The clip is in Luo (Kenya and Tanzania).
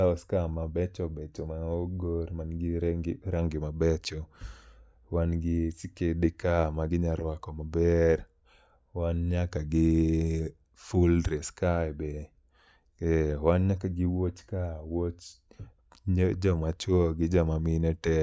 blaos ka mabecho becho ma ogor man gi rangi mabecho. Wan gi sikede ka ma ginyarwako maber, wan nyaka gi full dress kae be. E, wan nyaka gi wuoch ka wuoch joma chuo gi joma mine te